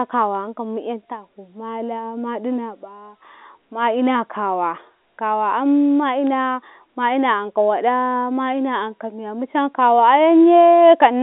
kawayankam mu'yantakau mala maɗina ƃaa ma ina kawa, kawa amm ma ina, ma ina anka waɗa, ma ina anka miya mucan kawa ayan yee ka inna